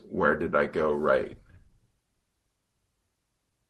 "Where Did I Go Right?".